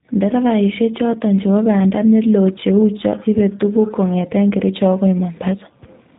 nderefaishek choto chebo banda ne loo cheu cho ibee tuguk kongete Kericho agoi mombasa